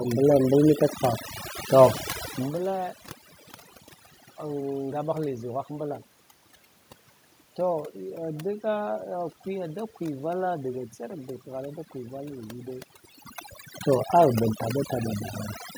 mbille mbil nika tsaha in ngabah li zighwabile to ndika da kwivala dige tse rak dig tighale za ude agh biya taba taba